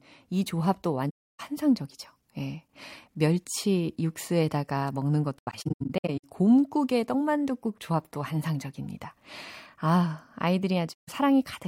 이 조합도 완전 환상적이죠. 예. 멸치 육수에다가 먹는 것도 맛있는데 이 곰국에 떡만둣국 조합도 환상적입니다. 아, 아이들이 아주 사랑이 가득한